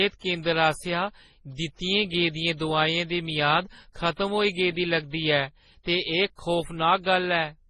केंदर आसेआ दित्तियें गेदियें दोआइयें दी मियाद खतम होई गेदी लगदी ऐ ते एह् खौफनाक गल्ल ऐ।